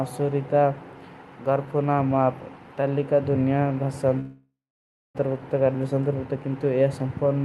ତୁକିନ୍ଟୋ, ଏସଂପୁର୍ଣ,